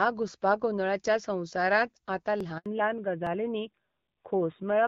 घुसपागोंदळाच्या संवसारांत आतां ल्हान ल्हान गजालींनी खोस मेळप